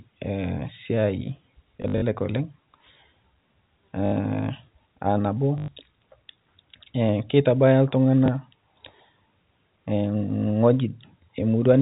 siai olelek oleng aa nabo keitabaya ltungana nghoji emurua